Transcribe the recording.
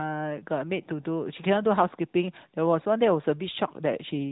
uh got a maid to do she cannot do housekeeping there was one day I was a bit shocked that she